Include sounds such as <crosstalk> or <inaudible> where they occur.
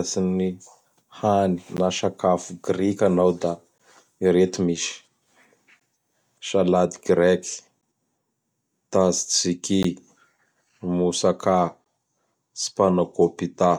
gn ny hany <noise> na sakafo Grika anao da ireto misy: Salady Grek, Taztriky, Mosakà, Spanakôpità. <noise>